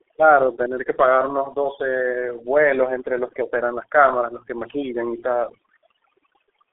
Claro, tener que pagar unos 12 vuelos entre los que operan las cámaras, los que maquillan y tal.